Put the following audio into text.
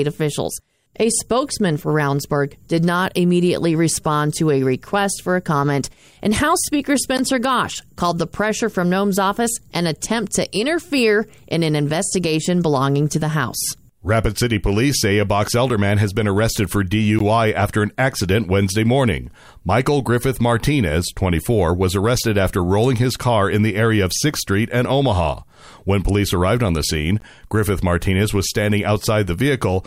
officials. A spokesman for Ravnsborg did not immediately respond to a request for a comment, and House Speaker Spencer Gosch called the pressure from Noem's office an attempt to interfere in an investigation belonging to the House. Rapid City police say a Box Elder man has been arrested for DUI after an accident Wednesday morning. Michael Griffith Martinez, 24, was arrested after rolling his car in the area of 6th Street and Omaha. When police arrived on the scene, Griffith Martinez was standing outside the vehicle,